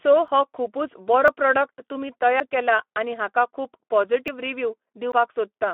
So हो खुबूच बरो प्रोडक्ट तुमी तयार केला आनी हाका खूब पॉजिटीव रिव्यूव दिवपाक सोदता.